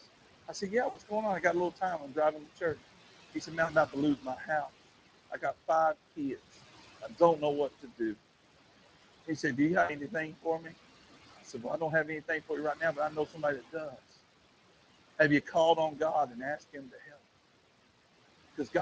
I said, "Yeah, what's going on? I got a little time. I'm driving to church." He said, "Man, about to lose my house. I got five kids. I don't know what to do." He said, "Do you got anything for me?" I said, Well, I don't have anything for you right now, but I know somebody that does. Have you called on God and asked Him to help? Because